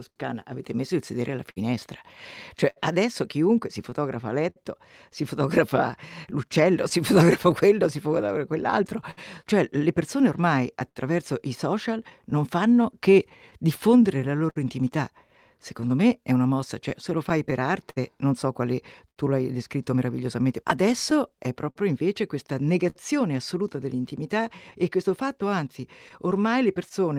toscana, avete messo il sedere alla finestra. Cioè adesso chiunque si fotografa a letto, si fotografa l'uccello, si fotografa quello, si fotografa quell'altro. Cioè le persone ormai attraverso i social non fanno che diffondere la loro intimità secondo me è una mossa, cioè se lo fai per arte, non so quale tu l'hai descritto meravigliosamente. Adesso è proprio invece questa negazione assoluta dell'intimità e questo fatto, anzi, ormai le persone